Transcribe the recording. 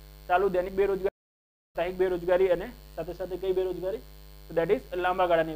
ચાલુ દૈનિક બેરોજગારી સાપ્તાહિક બેરોજગારી અને સાથે સાથે કઈ બેરોજગારી દેટ ઇઝ લાંબા ગાળાની